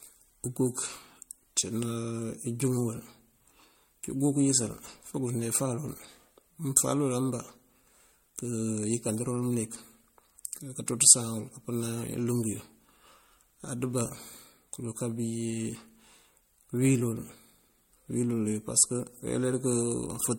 Uguk cína ijúŋ wul, uguk uyësal fok këdune fal wul. Mënfal wul ambá këyëkadër wul mëlik pëţúsan ná ilung yuŋ adubá këduka bí wil wul. Pasëk a uler wí këfëţ